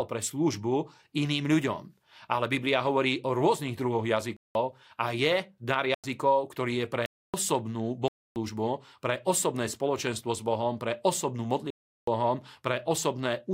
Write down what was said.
pre službu iným ľuďom. Ale Biblia hovorí o rôznych druhoch jazykov a je dar jazykov, ktorý je pre osobnú bohoslúžbu, pre osobné spoločenstvo s Bohom, pre osobnú modlitbu Bohom, pre osobné